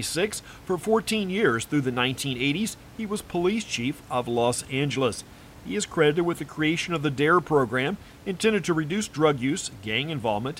For 14 years through the 1980s, he was police chief of Los Angeles. He is credited with the creation of the DARE program intended to reduce drug use, gang involvement,